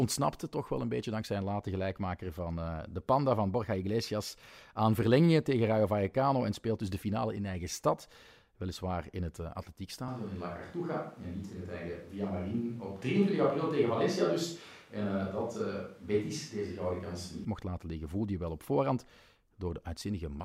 ontsnapte toch wel een beetje dankzij een late gelijkmaker van de Panda van Borja Iglesias aan verlengingen tegen Rayo Vallecano en speelt dus de finale in eigen stad. Weliswaar in het eh, atletiekstadion in La Cartuja en niet in het eigen Via Marin op 23 april tegen Valencia dus. En eh, dat uh, Betis deze gouden kans niet mocht laten liggen, voelde je wel op voorhand. Door de uitzinnige